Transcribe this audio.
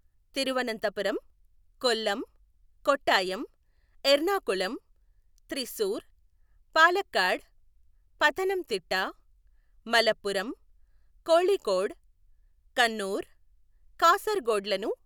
Thiruvananthapuram, Kollam, Kottayam, Ernakulam, Thrissur, Palakkad, Pathanamthitta, Malappuram, Kozhikode, Kannur, Kasaragod లను